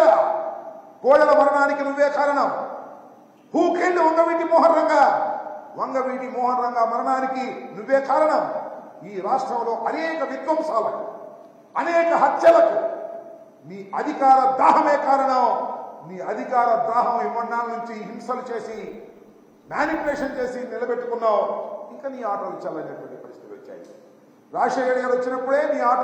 కోడెల మరణానికి నువ్వే కారణం హూ కిల్డ్ వంగవీటి మోహన్ రంగ వంగవీటి మోహన్ రంగ మరణానికి నువ్వే కారణం ఈ రాష్ట్రంలో అనేక విధ్వంసాలకు అనేక హత్యలకు నీ అధికార దాహమే కారణం నీ అధికార దాహం ఇవ్వడాల నుంచి హింసలు చేసి మ్యానిపులేషన్ చేసి నిలబెట్టుకున్నావు ఇంకా నీ ఆటలు చల్లనేటువంటి పరిస్థితులు వచ్చాయి రాజశేఖర గారు వచ్చినప్పుడే నీ ఆటలు